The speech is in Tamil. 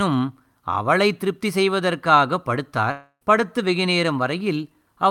அவளை திருப்தி செய்வதற்காக படுத்தார் படுத்து நேரம் வரையில்